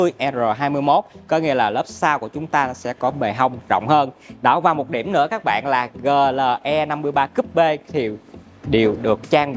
R21 có nghĩa là lớp sau của chúng ta sẽ có bề hông rộng hơn đó và một điểm nữa các bạn là GLE 53 Coupe thì đều được trang